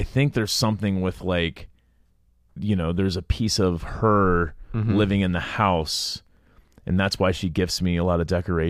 think there's something with like, you know, there's a piece of her mm-hmm. living in the house, and that's why she gifts me a lot of decorations.